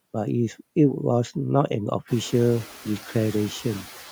but it's it was not an official declaration